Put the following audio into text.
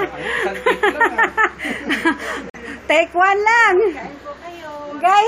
Take one lang! Guys,